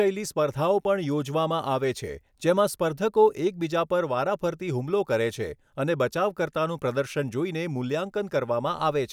શૈલી સ્પર્ધાઓ પણ યોજવામાં આવે છે, જેમાં સ્પર્ધકો એકબીજા પર વારાફરતી હુમલો કરે છે અને બચાવકર્તાનું પ્રદર્શન જોઈને મૂલ્યાંકન કરવામાં આવે